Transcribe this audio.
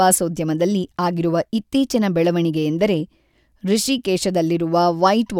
ಪ್ರವಾಸೋದ್ಯಮದಲ್ಲಿ ಆಗಿರುವ ಇತ್ತೀಚಿನ ಬೆಳವಣಿಗೆಯೆಂದರೆ ಋಷೀಕೇಶದಲ್ಲಿರುವ